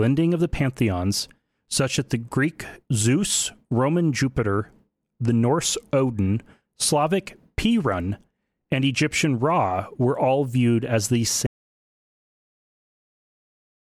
blending of the pantheons such that the Greek Zeus, Roman Jupiter, the Norse Odin, Slavic Perun, and Egyptian Ra were all viewed as the same